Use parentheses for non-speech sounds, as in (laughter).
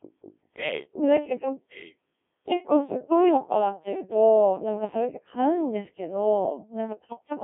(laughs) で、だけど、結構すっごい酔っ払ってると、なんかそれで買うんですけど、なんか買ったこ